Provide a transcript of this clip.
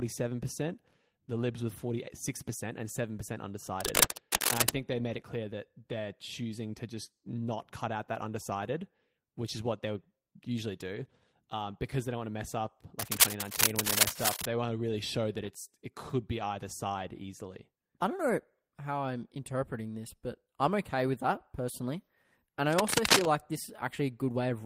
47%, the Libs with 46%, and 7% undecided. And I think they made it clear that they're choosing to just not cut out that undecided, which is what they would usually do. Um, because they don't want to mess up, like in 2019 when they messed up, they want to really show that it's it could be either side easily. I don't know how I'm interpreting this, but I'm okay with that personally. And I also feel like this is actually a good way of